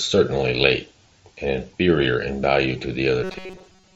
certainly late and inferior in value to the other two.